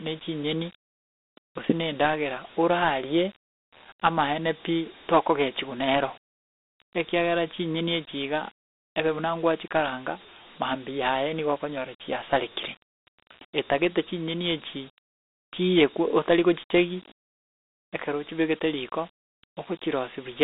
na chinyeni gose na endagera orarie amaene pi tokogechiwa nero, ekiagera chinyeni echi iga ebe buna ngwachikaranga mambia yaye niga okonyora chiasarekire, etagete chinyeni echi chiyekwe otari gochichegi ekero ochibegete riko okochirosia buya,